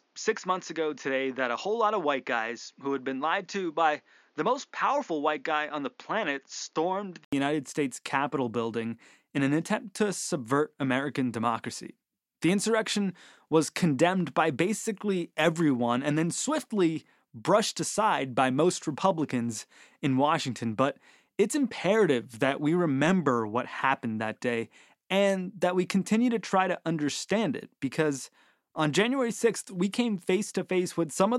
six months ago today that a whole lot of white guys who had been lied to by the most powerful white guy on the planet stormed the United States Capitol building in an attempt to subvert American democracy. The insurrection was condemned by basically everyone and then swiftly brushed aside by most Republicans in Washington. But it's imperative that we remember what happened that day and that we continue to try to understand it because on January 6th, we came face to face with some of